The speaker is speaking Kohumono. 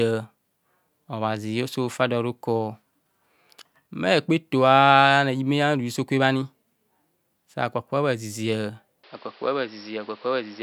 idạạ. Obhazi osa ofa do ruko. Bha ɛkpa ɛto ạ bhanoo time anosokwe bhani sa kaku bho bhazizia, kakubho bhazizia, kaka bho bhazizia.